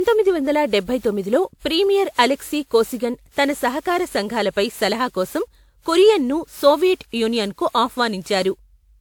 పంతొమ్మిది వందల డబ్బై తొమ్మిదిలో ప్రీమియర్ అలెక్సీ కోసిగిన్ తన సహకార సంఘాలపై సలహా కోసం కురియన్ను సోవియట్ యూనియన్కు ఆహ్వానించారు.